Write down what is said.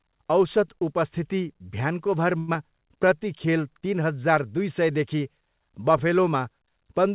औसत उपस्थिति भ्यान्कोभरमा प्रति खेल तिन हजार दुई सयदेखि बफेलोमा पन्द्र